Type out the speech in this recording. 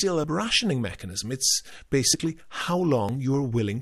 still a rationing mechanism. It's basically how long you are willing